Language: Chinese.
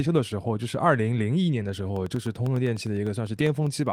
休的时候，就是二零零一年的时候，就是通用电气的一个算是巅峰期吧。